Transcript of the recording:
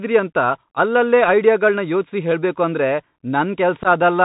ಅಂತ ಅಲ್ಲಲ್ಲೇ ಐಡಿಯಾಗಳ್ನ ಯೋಚ್ಸಿ ಹೇಳ್ಬೇಕು ಅಂದ್ರೆ ನನ್ ಕೆಲ್ಸ ಅದಲ್ಲ.